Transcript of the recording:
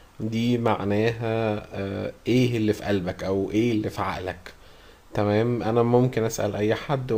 دي معناها ايه اللي في قلبك او ايه اللي في عقلك تمام انا ممكن اسال اي حد